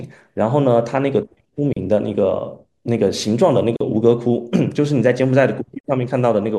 然后呢，它那个出名的那个那个形状的那个吴哥窟，就是你在柬埔寨的谷地上面看到的那个